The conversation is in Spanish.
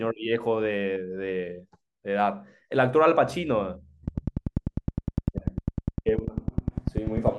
viejo de, de- de edad. El actor Al Pacino, que es sí, muy